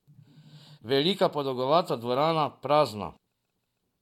Velika, podolgovata dvorana, prazna.